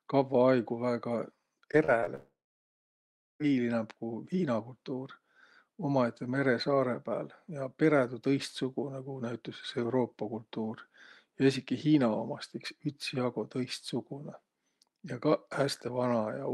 kavva aigo väega eräle viil inämb, ku Hiina kultuur. Umaette meresaarõ pääl ja perädü tõistsugunõ, ku näütüses Euruupa kultuur ja esiki Hiina umast iks ütsjago tõistsugunõ ja kaq häste vana ja